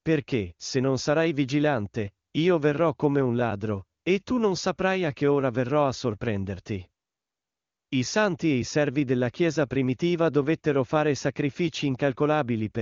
Perché, se non sarai vigilante, io verrò come un ladro, e tu non saprai a che ora verrò a sorprenderti. I santi e i servi della Chiesa primitiva dovettero fare sacrifici incalcolabili per